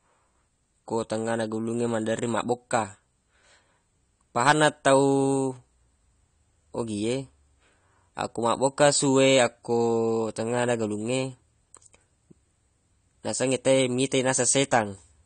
ko tengnga na galungng maderri mabbokka pahanna tau ogi e akko mabbokka asu e akko tengnga na galungnge nasengnge te mita naseng setang